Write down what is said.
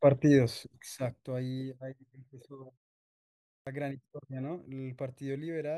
partidos, exacto, ahí, ahí empezó. La gran historia, ¿no? El Partido Liberal